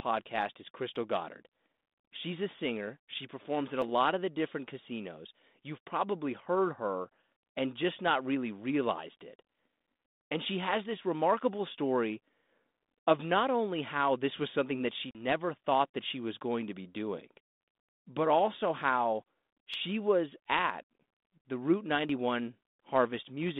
podcast is Crystal Goddard. She's a singer. She performs at a lot of the different casinos. You've probably heard her and just not really realized it. And she has this remarkable story of not only how this was something that she never thought that she was going to be doing, but also how she was at the Route 91 Harvest Music